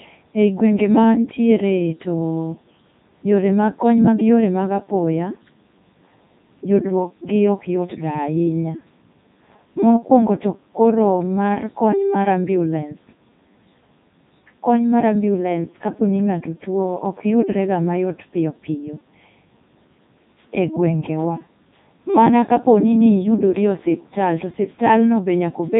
E gwenge ma antiere, to yore mag kony mag yore mag apoya ,yudruok gi ok yot ga ahinya. Mokwongo to koro mar kony mar ambulance. Kony mar ambulance kapo ni ng'ato tuwo ok yudrega mayot piyo piyo e gwengewa. Mana kapo ni niyudori e osiptal, to osiptalno be nyaka